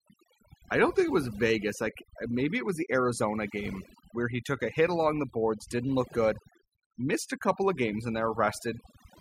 I don't think it was Vegas. Like uh, maybe it was the Arizona game where he took a hit along the boards, didn't look good, missed a couple of games, and they're arrested.